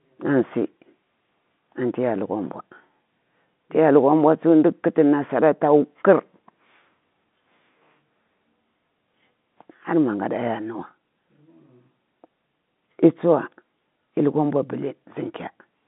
an si anti ear lukwa nbwa ti yar lukwa nbwa tsu nthu ƙuti nasara ata ƙur, har mangada ya nuna lya ltsuwa lukwa nbwa pila ngyar.